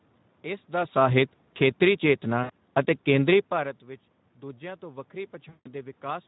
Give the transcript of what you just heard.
ਇਸ ਦਾ ਸਾਹਿਤ ਖੇਤਰੀ ਚੇਤਨਾ ਅਤੇ ਕੇਂਦਰੀ ਭਾਰਤ ਵਿੱਚ ਦੂਜਿਆਂ ਤੋਂ ਵੱਖਰੀ ਪਛਾਣ ਦੇ ਵਿਕਾਸ